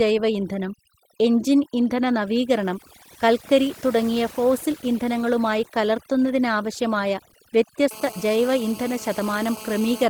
ഇന്ധനം, എന്ജിന്‍ ഇന്ധന നവീകരണം, കല്ക്കരിതുടങ്ങിയ ഫോസില്‍ ഇന്ധനങ്ങളുമായികലര്ത്തുന്നതിനാവശ്യമായ വ്യത്യസ്ത ജൈവ ഇന്ധന ശതമാനം ക്രമീകരണം